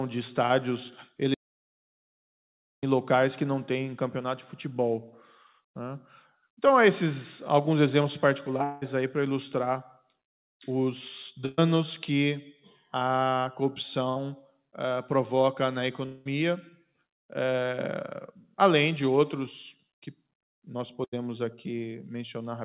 de estádios elefantes em locais que não têm campeonato de futebol. Né. Então, é esses alguns exemplos particulares aí para ilustrar os danos que a corrupção uh, provoca na economia, uh, além de outros que nós podemos aqui mencionar